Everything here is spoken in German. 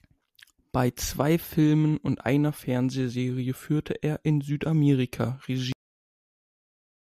Bei zwei Filmen und einer Fernsehserie führte er in Südamerika Regie.